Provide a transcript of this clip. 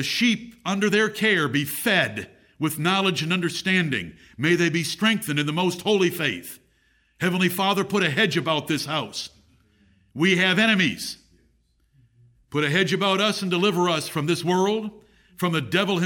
sheep under their care, be fed with knowledge and understanding. May they be strengthened in the most holy faith. Heavenly Father, put a hedge about this house. We have enemies. Put a hedge about us and deliver us from this world, from the devil